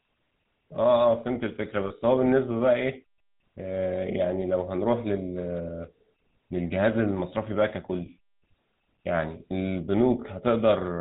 اه اه فهمت الفكره بس هو بالنسبه بقى ايه آه يعني لو هنروح لل للجهاز المصرفي بقى ككل يعني البنوك هتقدر